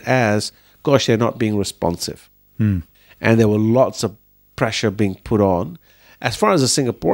as, "Gosh, they're not being responsive," mm. and there were lots of pressure being put on. As far as the Singaporeans